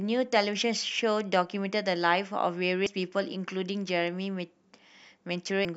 new televisions show documented the life of various people including Jeremy Monteiro and